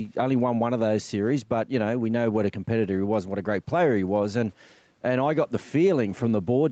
only won one of those series, but you know we know what a competitor he was, what a great player he was, and and I got the feeling from the board,